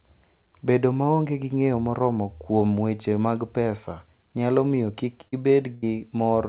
Bedo maonge gi ng'eyo moromo kuom weche mag pesa nyalo miyo kik ibed gi mor